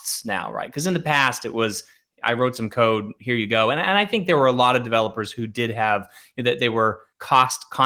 now, right? Because in the past it was I wrote some code. Here you go. And, and I think there were a lot of developers who did have you know, that they were cost